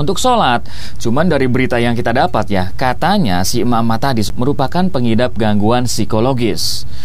untuk sholat. Cuman dari berita yang kita dapat ya, katanya si emak-emak tadi sob merupakan pengidap gangguan psikologis.